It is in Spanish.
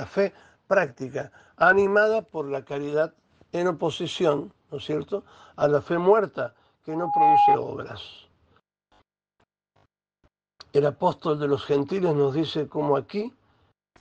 fe práctica, animada por la caridad en oposición ¿no es cierto?, a la fe muerta que no produce obras. El apóstol de los gentiles nos dice como aquí